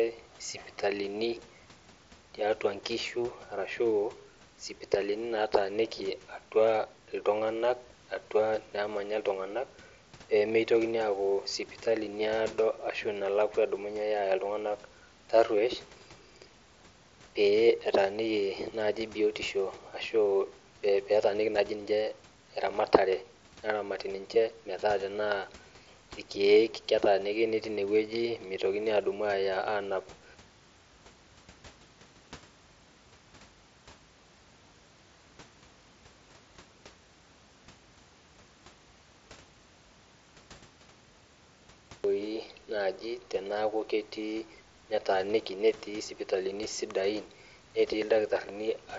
sipitalini tiatua nkishu peemeitoki aku sipitali nalakwa eyai ltung'anak tarruesh petaaniki biotisho ashu eramatare naramati ninche tanaa irkiek medumuni anap pee nai teneaku ketii ildakitarini sidain